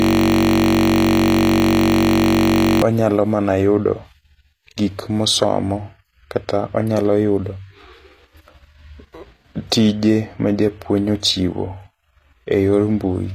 onyalo mana yudo gik mosomo kata onyalo yudo tije ma japuonj ochiwo e yor mbui